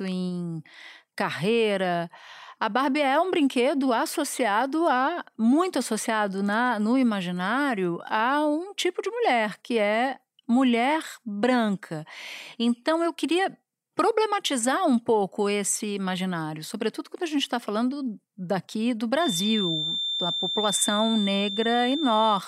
em carreira, a Barbie é um brinquedo associado a, muito associado na, no imaginário, a um tipo de mulher, que é mulher branca. Então eu queria problematizar um pouco esse imaginário, sobretudo quando a gente está falando daqui do Brasil, da população negra enorme.